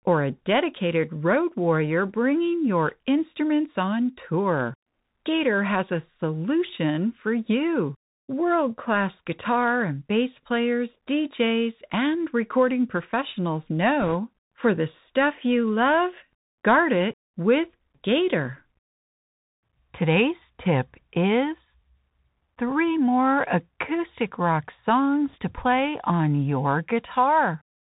or a dedicated road warrior bringing your instruments on tour, Gator has a solution for you. World class guitar and bass players, DJs, and recording professionals know for the stuff you love, guard it with Gator. Today's tip is three more acoustic rock songs to play on your guitar.